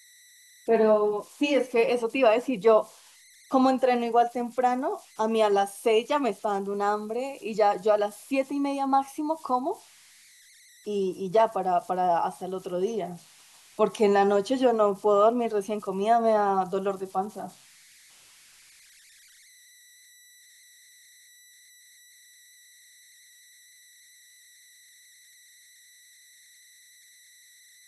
Pero sí, es que eso te iba a decir yo. Como entreno igual temprano, a mí a las 6 ya me está dando un hambre y ya yo a las siete y media máximo como y, y ya para, para hasta el otro día. Porque en la noche yo no puedo dormir recién comida, me da dolor de panza.